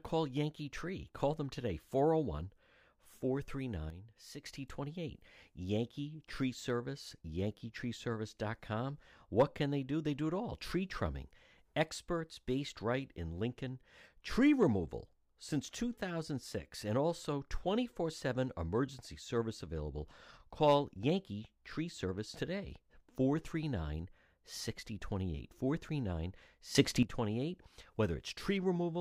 call Yankee Tree. Call them today, 401 439 6028. Yankee Tree Service, yankeetreeservice.com. What can they do? They do it all tree trimming, experts based right in Lincoln, tree removal since 2006 and also 24 7 emergency service available. Call Yankee Tree Service today, 439 6028. 439 6028. Whether it's tree removal,